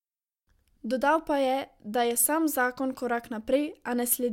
Dodal pa je, da je sam zakon korak naprej, a ne sledi